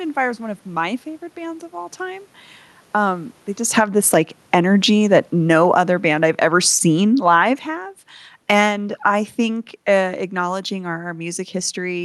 and Fire is one of my favorite bands of all time. Um, they just have this like energy that no other band I've ever seen live have. And I think uh, acknowledging our music history